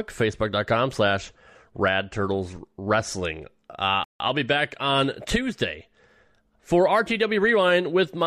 facebook.com slash RadTurtlesWrestling. Uh, I'll be back on Tuesday for RTW Rewind with